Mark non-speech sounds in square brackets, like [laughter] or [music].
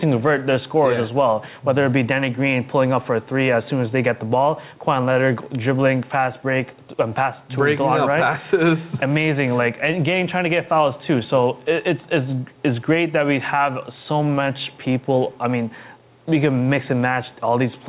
to convert their scores yeah. as well, whether it be Danny Green pulling up for a three as soon as they get the ball, Kawhi Leonard dribbling, fast break, and um, pass to Breaking right? passes. [laughs] Amazing, like and getting trying to get fouls too. So it, it's it's it's great that we have so much people. I mean, we can mix and match all these